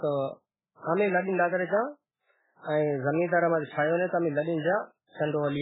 امیں زندگی میں کوئی بھی نتھی پنڑ تجربو